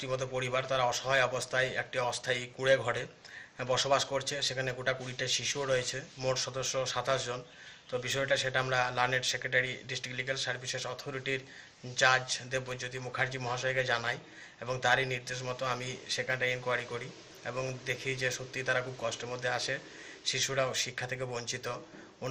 মতো পরিবার তারা অসহায় অবস্থায় একটি অস্থায়ী কুড়ে ঘরে বসবাস করছে সেখানে গোটা কুড়িটা শিশুও রয়েছে মোট সদস্য সাতাশ জন তো বিষয়টা সেটা আমরা লানেট সেক্রেটারি ডিস্ট্রিক্ট লিগাল সার্ভিসেস অথরিটির জাজ দেবজ্যোতি মুখার্জি মহাশয়কে জানাই এবং তারই নির্দেশ মতো আমি সেখানটায় ইনকোয়ারি করি এবং দেখি যে সত্যি তারা খুব কষ্টের মধ্যে আসে শিশুরাও শিক্ষা থেকে বঞ্চিত